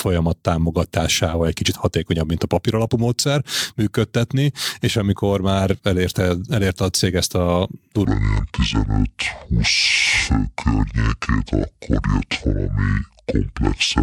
folyamat támogatásával egy kicsit hatékonyabb, mint a papíralapú módszer működtetni, és amikor már elérte, elérte a cég ezt a durán ilyen 15-20 fő környékét, akkor jött valami komplexebb